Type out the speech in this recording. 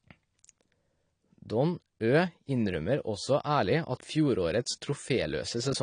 Don Ø innrømmer også ærlig at fjorårets troféløse